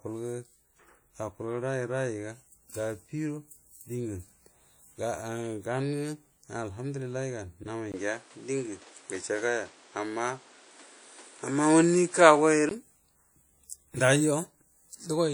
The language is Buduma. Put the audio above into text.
akul gə rayi rayi ga affi guəro diə gan alhamdulillahi ayrə dayyay yon